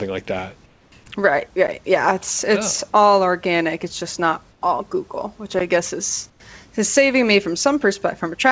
like that. Right. Right. Yeah. It's oh. it's oh. all organic. It's just not all Google, which I guess is is saving me from some perspective, from a